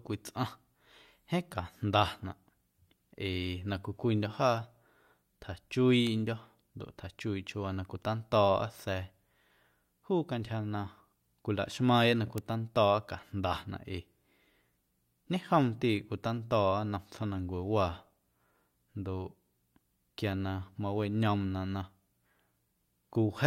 cwii tsꞌaⁿ jeeⁿ cajndanaꞌ ee na cwii cwiindyo̱ jaa tjachuiiꞌndyo̱ ndoꞌ tjachuiiꞌ chiuuwaa na cwitando̱o̱ꞌa sa̱a̱ juu cantyja na cwilaxmaaⁿya na cwitando̱o̱ꞌa cajndanaꞌ ee ñejomndiiꞌ cwitando̱o̱ꞌa nnom tsjoomnancuewaa ndoꞌ quia na maweꞌñoomnaꞌ